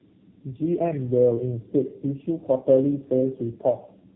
G M will instead issue quarterly sales reports